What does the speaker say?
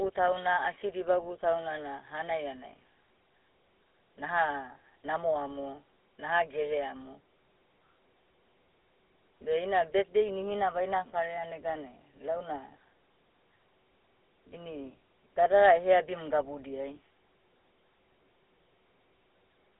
tauna asi dibagu tauna na hanaianai, naha namoamu, naha gereamu. Beh ina birthday nihina baina karaia neganai launa, ini gadara eheabim gabudiai,